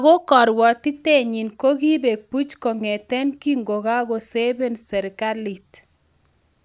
Ako karwatitenyin kokipeek buuch kong'eeteen kinkokakosebeen serikalit